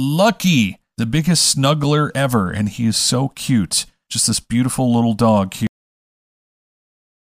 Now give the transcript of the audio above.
Lucky, the biggest snuggler ever, and he is so cute. Just this beautiful little dog here. Irene.